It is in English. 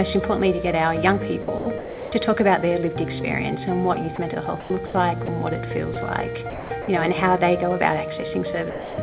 most importantly to get our young people to talk about their lived experience and what youth mental health looks like and what it feels like, you know, and how they go about accessing services.